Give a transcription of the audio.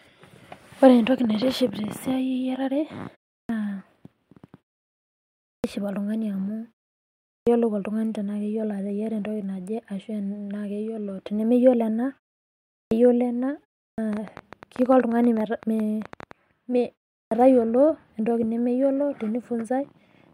Ore entoki naitiship tesiai eyiarare, naa kitiship oltung'ani amu keyiolou oltung'ani tenaa keyiolo ateyiara entoki naje, ashu tenemeyiolo ena, neyiolo ena, naa kiko oltung'ani metayiolo entoki nemeyiolo tenifunzai,